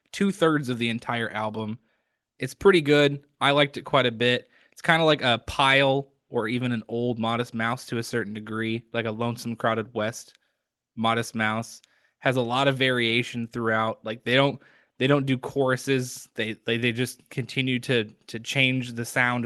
two thirds of the entire album. It's pretty good. I liked it quite a bit. It's kind of like a pile or even an old Modest Mouse to a certain degree, like a Lonesome Crowded West Modest Mouse has a lot of variation throughout. Like they don't they don't do choruses. They they, they just continue to to change the sound